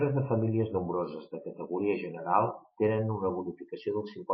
de famílies nombroses de categoria general tenen una bonificació del